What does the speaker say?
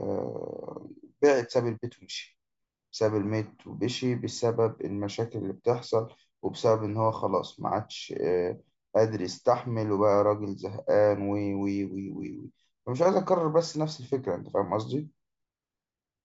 آه، بعد ساب البيت ومشي ساب البيت ومشي بسبب المشاكل اللي بتحصل وبسبب إن هو خلاص ما عادش آه، قادر يستحمل وبقى راجل زهقان وي وي وي وي وي فمش عايز أكرر بس نفس الفكرة أنت فاهم قصدي؟